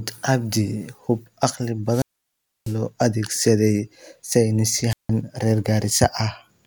cabdi: Hub caqli loo adeegsaday saynisyahan reer Garissa ah